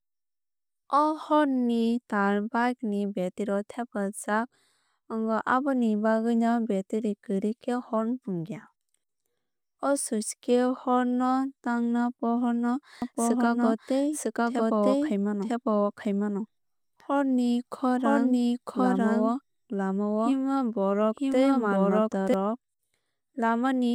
O horn ni taar bike ni battery o thepajago aboni bagwui no battery kwrwui khe horn pungya. O switch khe horn no thangma pohor no swkago tei thepao khai mano. Horn ni khorang lama o himma borok tei mal mata rok lamani